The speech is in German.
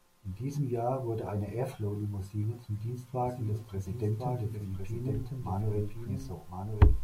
In diesem Jahr wurde eine Airflow-Limousine zum Dienstwagen des Präsidenten der Philippinen, Manuel Quezon.